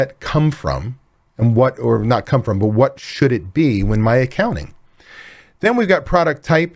that come from? And what, or not come from, but what should it be when my accounting? Then we've got product type,